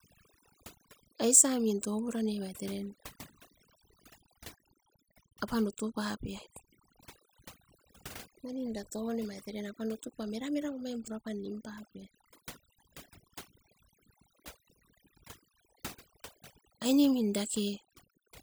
Aisamin topura navait eren apan utu papeait manin era tovone mait apan utu pam eram eram purapam nim papeait. Aine min dake